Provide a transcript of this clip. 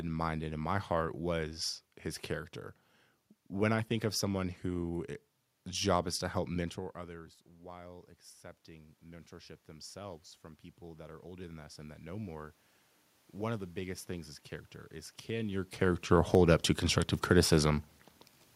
in mind and in my heart was his character. When I think of someone who eh, job is to help mentor others while accepting mentorship themselves from people that are older than us and that know more, one of the biggest things is character. Is can your character hold up to constructive criticism?